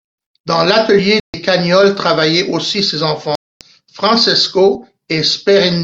Dans l'atelier des Cagnole travaillaient aussi ses enfants Francesco et Sperindio.